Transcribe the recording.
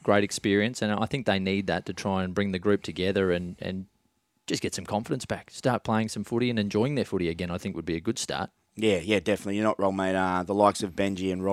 great experience, and I think they need that to try and bring the group together and and just get some confidence back. Start playing some footy and enjoying their footy again. I think would be a good start. Yeah, yeah, definitely. You're not wrong, mate. Uh, the likes of Benji and